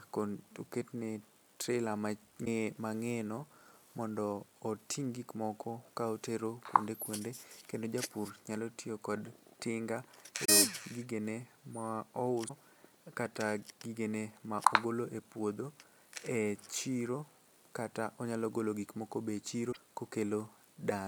trela mang'eyeno mondo oting' gikmoko ka otero kuonde kuonde kendo japur nyalo tiyo kod tinga e tero gigene ma ouso kata gigene ma ogolo e puodho e chiro kata onyalo golo gikmoko be e chiro kokelo